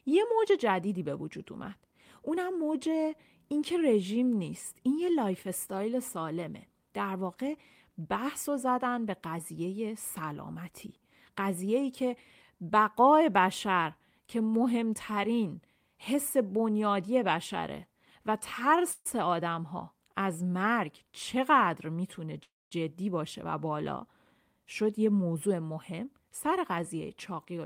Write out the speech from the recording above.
یه موج جدیدی به وجود اومد اونم موج اینکه رژیم نیست این یه لایف استایل سالمه در واقع بحث و زدن به قضیه سلامتی قضیه ای که بقای بشر که مهمترین حس بنیادی بشره و ترس آدم ها از مرگ چقدر میتونه جدی باشه و بالا شد یه موضوع مهم سر قضیه چاقی و